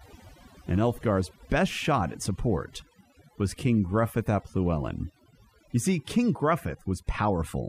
And Elfgar's best shot at support was King Gruffith ap Llewellyn. You see, King Gruffith was powerful.